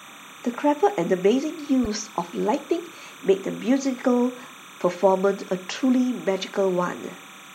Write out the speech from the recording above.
the clever and amazing use of lighting made the musical performance A truly magical one